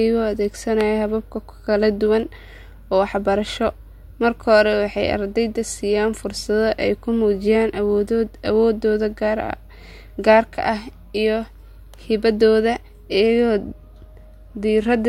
iyagoo adeegsanaya habab kala duwan oo waxbarasho. Marka hore waxay ardayda siiyaan fursado ay ku muujiyaan awooddooda gaarka ah iyo hibadooda iyagoo diiradda